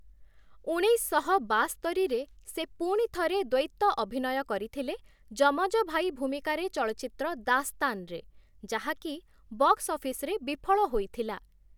ଉଣେଇଶଶହ ବାସ୍ତରିରେ, ସେ ପୁଣି ଥରେ ଦ୍ଵୈତ ଅଭିନୟ କରିଥିଲେ 'ଯମଜ ଭାଇ' ଭୂମିକାରେ ଚଳଚ୍ଚିତ୍ର 'ଦାସ୍ତାନ'ରେ, ଯାହାକି ବକ୍ସ ଅଫିସରେ ବିଫଳ ହୋଇଥିଲା ।